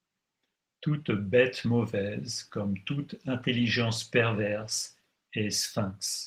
Toute bête mauvaise, comme toute intelligence perverse, est sphinx.